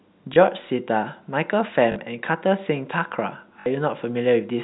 George Sita Michael Fam and Kartar Singh Thakral you not familiar with these